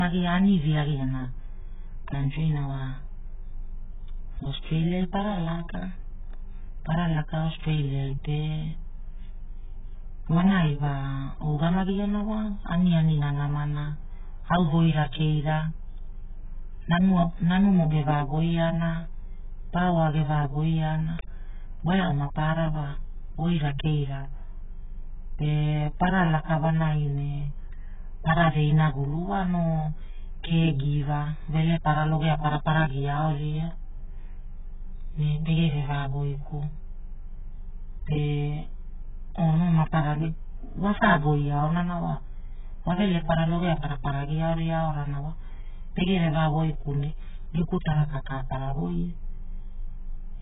anivi agiaana, kaantrina wa ostrailiai para laka. Para laka ostrailiai pe ogamani gena wa, aniani nanamara, au woira keira, nanumo gera woiana, paoa geva waiang, wa eau maparana wa woira keira. Pe paralaka wonai ne parave. inagulu noo kea givaa. Wa velepara logea para gia ao aorana wa, pegere vauooiku pe onomarage wavevoiau onanawa wavele para loge para para gaeu reau ranawa pegere waevoi kune ekutarakaka para woia.